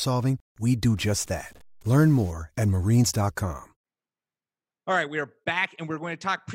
solving, we do just that. Learn more at marines.com. All right, we are back and we're going to talk